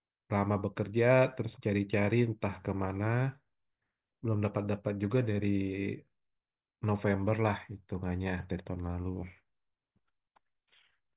lama bekerja, terus cari-cari entah kemana, belum dapat-dapat juga dari November lah hitungannya dari tahun lalu.